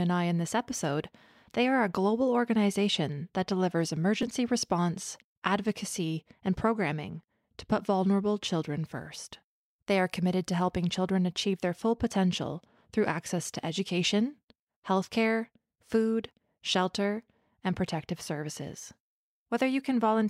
and I in this episode, they are a global organization that delivers emergency response, advocacy, and programming to put vulnerable children first. They are committed to helping children achieve their full potential through access to education, healthcare, food, shelter, and protective services. Whether you can volunteer